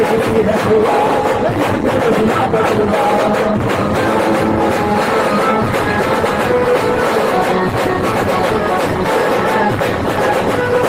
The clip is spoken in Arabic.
يا الله لن تقدر على الله